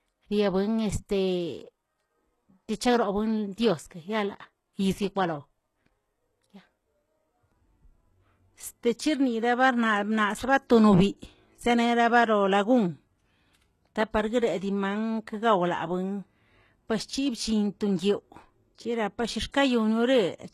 riabuen este kicharabuen ldiaꞌ esque yala yizi kwalo, este chirni barnaa naa sbatonobi zenerabarolagun rpaguedriman wonklagabuin, pachchibllinto yewə, yerapaxxkayoo nore